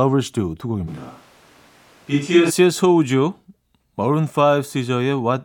Lovers Do 두 곡입니다. BTS의 소우주, 머른5 시저의 What